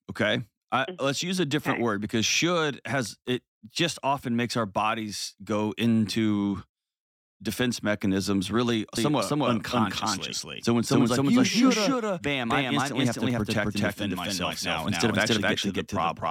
okay? I, mm-hmm. let's use a different okay. word because should has it just often makes our bodies go into defense mechanisms really somewhat unconsciously. So when someone's like, you mm-hmm. shoulda, bam, I instantly have to protect and defend myself now instead of actually get to the problem.